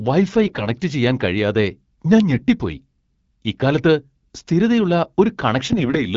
Wifi കണക്റ്റുചെയ്യാൻ കഴിയാതെ ഞാൻ ഞെട്ടിപ്പോയി. ഇക്കാലത്ത്, സ്ഥിരതയുള്ള ഒരു കണക്ഷൻ ഇവിടെയില്ലല്ലോ!